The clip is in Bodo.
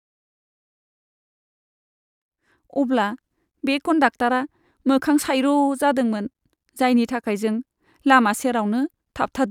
बायफ्लेनायनि खौरांखौ फोरमायदोंमोन, अब्ला बे कन्डाक्टरा मोखां सायर' जादोंमोन, जायनि थाखाय जों लामा सेरावनो थाबथादोंमोन।